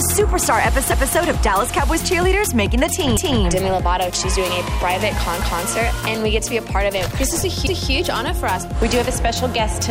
superstar episode of Dallas Cowboys cheerleaders making the team. Demi Lovato, she's doing a private concert, and we get to be a part of it. This is a huge honor for us. We do have a special guest